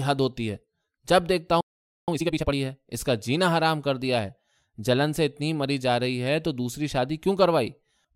حد ہوتی ہے جب دیکھتا ہوں اسی کے پیچھے پڑی ہے اس کا جینا حرام کر دیا ہے جلن سے اتنی مری جا رہی ہے تو دوسری شادی کیوں کروائی